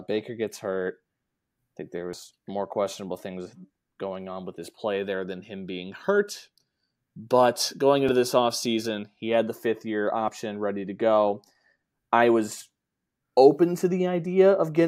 Baker gets hurt. I think there was more questionable things going on with his play there than him being hurt. But going into this offseason, he had the fifth year option ready to go. I was open to the idea of